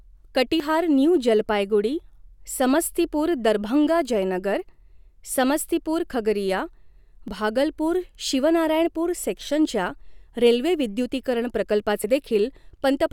Katihar New Jalpaiguri, Samastipur Darbhanga Jaynagar, Samastipur Khagaria, Bhagalpur Shivnarayanpur सेक्शनच्या railway विद्युतीकरण प्रकल्पाचे देखील पंतप्रधान